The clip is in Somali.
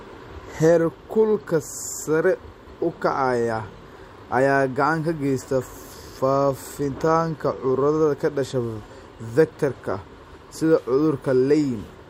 Heerkulka sare u kaca ayaa gacan ka geysta faafitaanka cudurada ka dhasha vector-ka, sida cudurka Lyme,